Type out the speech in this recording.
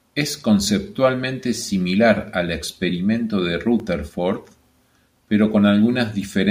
Es conceptualmente similar al Experimento de Rutherford, pero con algunas